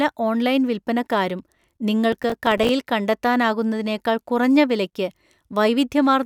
online വിൽപ്പനക്കാരും നിങ്ങൾക്ക് കടയിൽ കണ്ടെത്താനാകുന്നതിനേക്കാൾ കുറഞ്ഞ വിലയ്ക്ക് വൈവിധ്യമാർന്ന